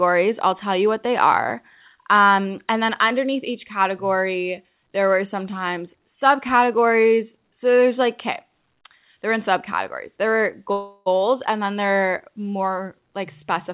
categories. I'll tell you what they are. Um, and then underneath each category, there were sometimes subcategories. So there's like, okay, they're in subcategories. There were goals, and then there are more like specified